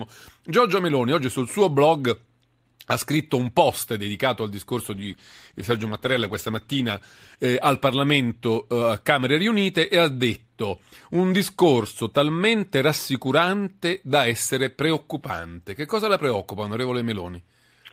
Giorgia Meloni oggi sul suo blog ha scritto un post dedicato al discorso di Sergio Mattarella questa mattina eh, al Parlamento eh, a Camere riunite e ha detto un discorso talmente rassicurante da essere preoccupante. Che cosa la preoccupa, onorevole Meloni?